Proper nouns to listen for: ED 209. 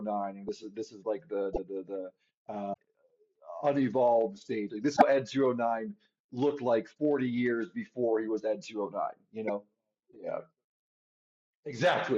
209, and this is this is like the the the uh unevolved stage. Like this what Ed 209 looked like 40 years before he was Ed 209, you know? Yeah. Exactly,